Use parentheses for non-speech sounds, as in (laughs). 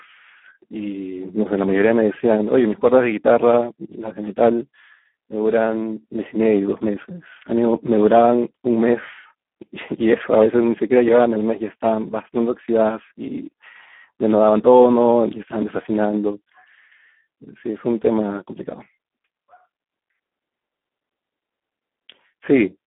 y, no sé, la mayoría me decían, oye, mis cuerdas de guitarra, las de metal, me duran un mes y medio, dos meses. A mí me duraban un mes. (laughs) Y eso, a veces ni siquiera llegaban al mes, ya estaban bastante oxidadas y ya no daban tono, ya estaban desafinando. Sí, es un tema complicado. Sí,